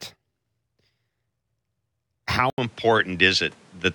how important is it that